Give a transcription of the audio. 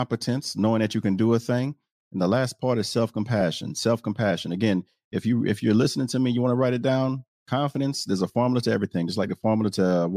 competence, knowing that you can do a thing. And the last part is self-compassion. Self-compassion. Again, if you if you're listening to me, you want to write it down. Confidence, there's a formula to everything. Just like a formula to